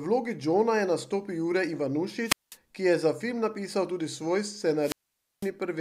vlogi Džona je nastopil Jure Ivanušič, ki je za film napisal tudi svoj scenaristični